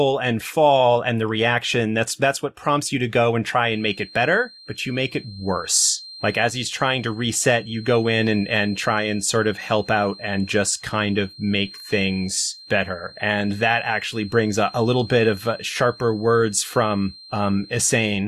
and fall and the reaction that's that's what prompts you to go and try and make it better, but you make it worse like as he's trying to reset, you go in and, and try and sort of help out and just kind of make things better. And that actually brings a, a little bit of uh, sharper words from, um,